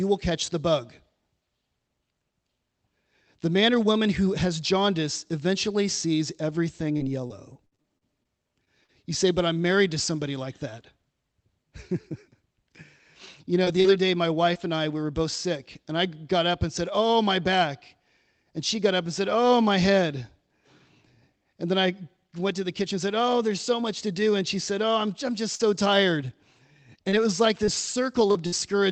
will catch the bug. The man or woman who has jaundice eventually sees everything in yellow. You say, but I'm married to somebody like that. you know, the other day, my wife and I, we were both sick, and I got up and said, Oh, my back. And she got up and said, Oh, my head. And then I went to the kitchen and said, Oh, there's so much to do. And she said, Oh, I'm, I'm just so tired. And it was like this circle of discouragement